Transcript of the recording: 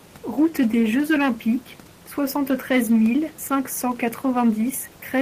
Route des Jeux Olympiques, soixante-treize mille cinq cent quatre-vingt-dix